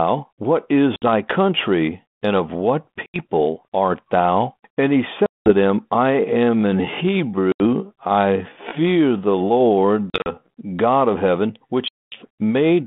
thou? What is thy country? And of what people art thou? And he said them, I am an Hebrew, I fear the Lord, the God of heaven, which made